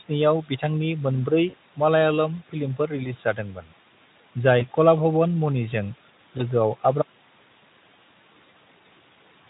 आव बिथांनि मोनब्रै मलयालम फिल्मफोर रिलिज जादोंमोन, जाय कलाभवन मणिजों लोगोआव आब्राहम गाहाय